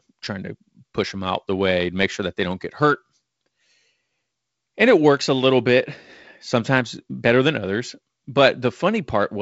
trying to push them out the way and make sure that they don't get hurt. And it works a little bit, sometimes better than others. But the funny part